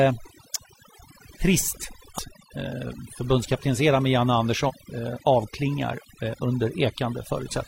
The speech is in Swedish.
trist eh, förbundskaptenens era med Janne Andersson eh, avklingar eh, under ekande förutsättningar.